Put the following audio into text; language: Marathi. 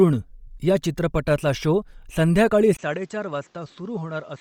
या चित्रपटाचा शो संध्याकाळी साडे चार वाजता सुरु होणार